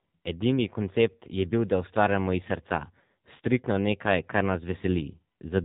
Edini koncept je bil, da ustvarjamo iz srca, striktno nekaj, kar nas veseli, za